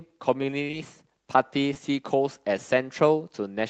Communist Party see coals as central to